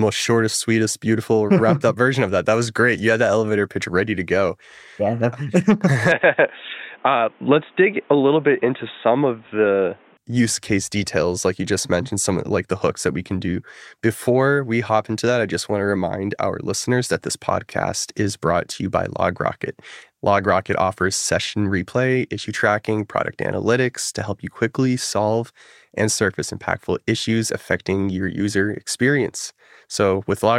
most shortest, sweetest, beautiful, wrapped up version of that. That was great. You had that elevator pitch ready to go. Yeah. uh, let's dig a little bit into some of the use case details like you just mentioned some like the hooks that we can do before we hop into that i just want to remind our listeners that this podcast is brought to you by logrocket logrocket offers session replay issue tracking product analytics to help you quickly solve and surface impactful issues affecting your user experience so with